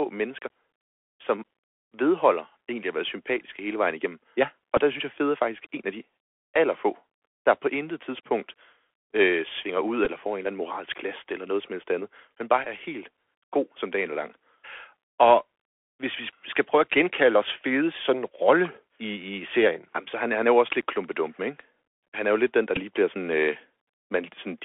mennesker, som vedholder egentlig at være sympatiske hele vejen igennem. Ja. Og der synes jeg, fede er faktisk en af de allerfå, der på intet tidspunkt øh, svinger ud, eller får en eller anden moralsk last, eller noget som helst andet, men bare er helt god som dagen er lang. Og hvis vi skal prøve at genkalde os fede sådan rolle i, i serien. Jamen, så han, han er jo også lidt klumpedump, ikke? Han er jo lidt den, der lige bliver sådan, øh, man, sådan, de